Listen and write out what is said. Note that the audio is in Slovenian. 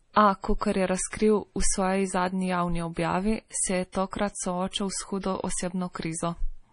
A, kot je razkril v svoji zadnji javni objavi, se je takrat soočal s hudo osebno krizo.